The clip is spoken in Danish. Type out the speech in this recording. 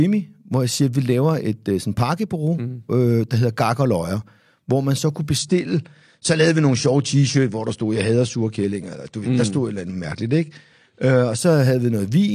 Jimmy, hvor jeg siger, at vi laver et øh, sådan pakkebureau, mm. øh, der hedder Gak og hvor man så kunne bestille... Så lavede vi nogle sjove t-shirts, hvor der stod, jeg hader sure kællinger, eller du ved, mm. der stod et eller andet mærkeligt, ikke? Øh, og så havde vi noget vin,